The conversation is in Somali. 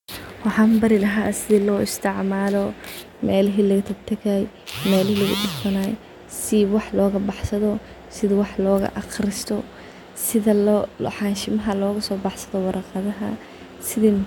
Waxan bari lahaa sida lo isticmalo, melahi lagatagay, melahi lagudufanay, si wax logabaxsado, sida wax loga aqrsito, sida xansida logosobaxsado, sidi